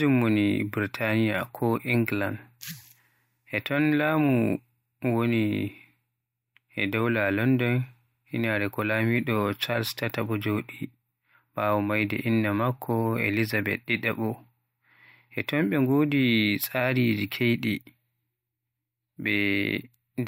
woni Burtaniya ko England, e ton lamu woni e dowla London, inaare ko Lamiɗo Charles tataɓo Joɗi, ɓaawo mayde Inna maakko Elizabeth ɗiɗaɓo. E ton ɓe ngodi tsariji keyɗi, ɓe